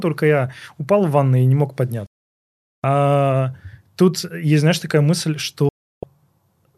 только я упал в ванной и не мог подняться. А, тут есть, знаешь, такая мысль, что